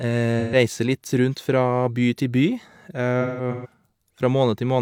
Reise litt rundt fra by til by, fra måned til